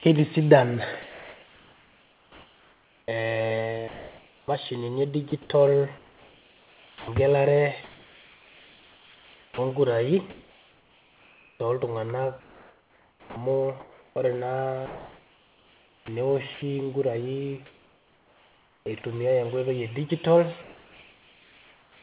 Keitisidan eeh imashinini e digital egelare oo nkurai too iltung`anak, amu ore naa tenewoshi nkurai eitumia enkoitoi e digital